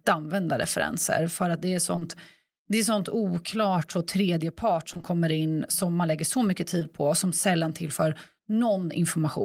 använda referenser. För att det är sånt, det är sånt oklart och part som kommer in som man lägger så mycket tid på som sällan tillför någon information